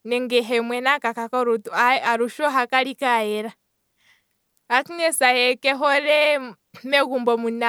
nenge yemwene akaka kolutu, aye alushe oha kala ike ayela, agnes ye kehole megumbo muna